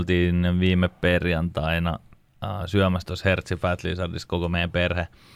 oltiin viime perjantaina äh, syömässä tuossa Hertzi Fat Lizardissa koko meidän perhe –